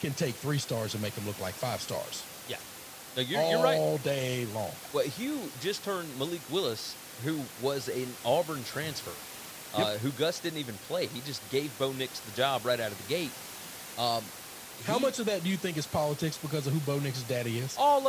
can take three stars and make them look like five stars. Yeah. No, you're, you're right. All day long. Well, Hugh just turned Malik Willis, who was an Auburn transfer, uh, yep. who Gus didn't even play. He just gave Bo Nix the job right out of the gate. Um, how much of that do you think is politics because of who Bo Nix's daddy is? All